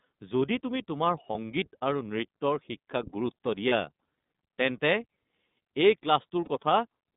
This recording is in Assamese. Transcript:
যদি তুমি তোমাৰ সংগীত আৰু নৃত্যৰ শিক্ষাক গুৰুত্ব দিয়া তেন্তে এই ক্লাছটোৰ কথা